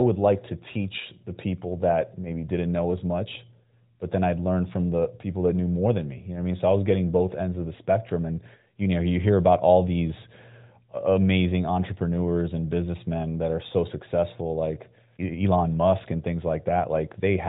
would like to teach the people that maybe didn't know as much, but then I'd learn from the people that knew more than me. You know what I mean? So I was getting both ends of the spectrum, and you know, you hear about all these amazing entrepreneurs and businessmen that are so successful, like Elon Musk and things like that. Like they